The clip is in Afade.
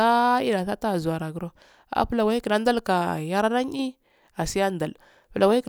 eh nita azuwa ragro ah wefla mtara gra yara ran eh dasi andal ka di